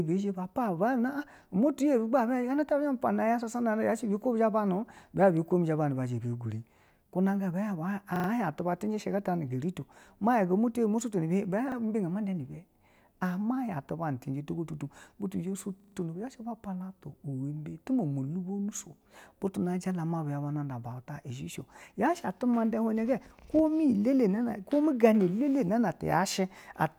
hien bu, a, a, omoti a yebi gban abu yaji inana tiba biyikwo bu zhe bani, ba hien ʒiyikwo zha bani, ba zhe ba zha ba gure ibe hien bu a hien atu ba tijishi ganatageri tu, ma yaga omoti ɛyebi ibe ga zha ma nda nu be, a hien atu ba cenji tiga tutu, butu bo shitini ti momo lubonoso ya shi ati ma nda i hane ge ko mi ngana ɛlɛlɛ yashi, ati